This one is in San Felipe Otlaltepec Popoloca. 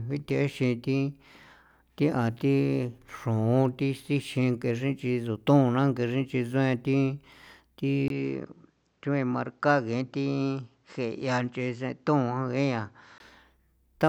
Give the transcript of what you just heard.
bithexin thi thi a thi xroon thi sixin thi ng'e xrinchi soton na ng'e xrinch'i sen thi thi thue marka ngee thi je ya nche sen tongia